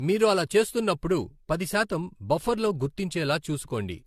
మీరు అలా చేస్తున్నప్పుడు, పది శాతం బఫర్లో గుర్తించేలా చూసుకోండి.